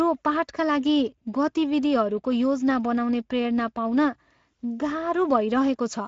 पाठका लागि गतिविधिहरूको योजना बनाउने प्रेरणा पाउन गाह्रो भइरहेको छ।